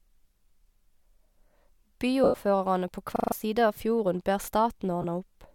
Byordførarane på kvar side av fjorden ber staten ordna opp.